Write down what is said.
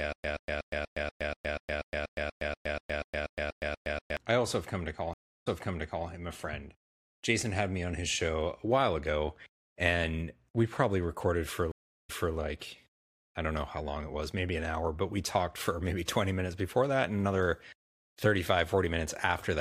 guest, I also have come to call him a friend. Jason had me on his show a while ago, and we probably recorded for like, I don't know how long it was, maybe an hour, but we talked for maybe 20 minutes before that and another 35, 40 minutes after